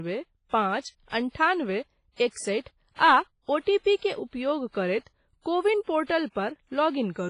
पाँच अनठानबे एकसठि आ ओ टी पी के उपयोग करैत कोविन पोर्टल पर लॉगइन